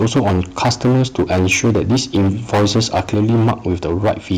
also on customers to ensure that these invoices are clearly marked with the right